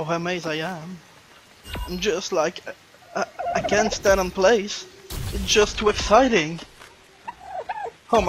amazed I am. I'm just like, I, I, I can't stand in place. It's just too exciting. Oh